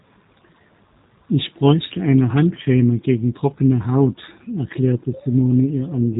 Ich bräuchte eine Handcreme gegen trockene Haut, erklärte Simone ihr Anliegen.